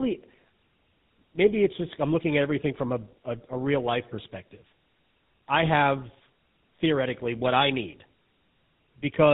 really? Maybe it's just I'm looking at everything from a, a, a real life perspective. I have theoretically what I need